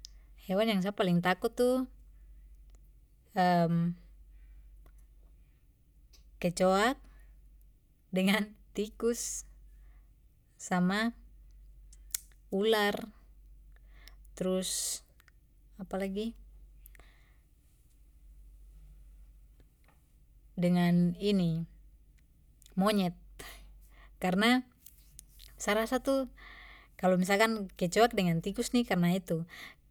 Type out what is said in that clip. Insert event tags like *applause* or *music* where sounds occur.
Hewan yang sa paling takut tu *hesitation* kecoak dengan *laughs* tikus sama *noise* ular. Trus, apa lagi, dengan, ini, monyet. Karena sa rasa tu kalo misalkan kecoak dengan tikus nih karena itu,